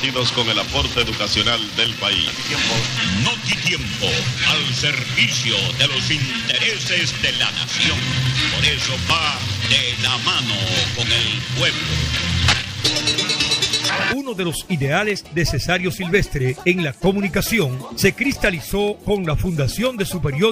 con el aporte educacional del país. Noti tiempo al servicio de los intereses de la nación. Por eso va de la mano con el pueblo uno de los ideales de Cesario Silvestre en la comunicación, se cristalizó con la fundación de su